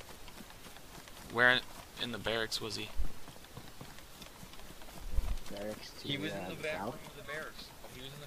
Where in the barracks was he? Barracks to, he was uh, in the, of the barracks. Oh, he was in the